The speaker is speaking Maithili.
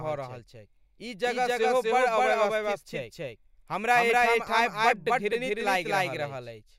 भऽ रहल छैक, ई जगह सेहो बड़ अव्यवस्थित छैक, हमरा एहिठाम आयब बड्ड घृणित लागि रहल अछि।